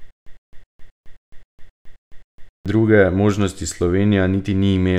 druge možnosti Slovenija niti ni imela.